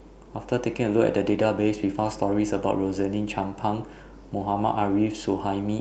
after taking A Look At The Database We found stories about Rosaline Chan Pang Mohammad Arif Suhaimi